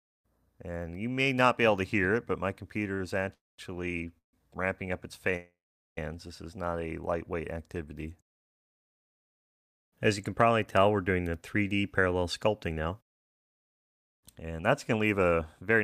And you may not be able to hear it, but my computer is actually ramping up its fans. This is not a lightweight activity. As you can probably tell, we're doing the 3D parallel sculpting now. And that's going to leave a very